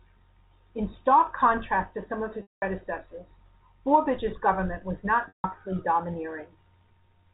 In stark contrast to some of his predecessors, Borbidge's government was not markedly domineering.